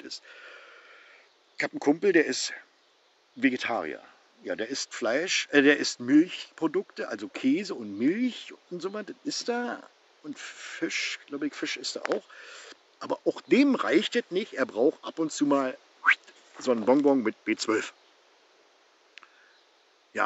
ist. Ich habe einen Kumpel, der ist Vegetarier. Ja, der isst Fleisch, äh, der isst Milchprodukte, also Käse und Milch und so weiter, ist da. Und Fisch, glaube ich, Fisch ist da auch. Aber auch dem reicht es nicht. Er braucht ab und zu mal so einen Bonbon mit B12. Ja,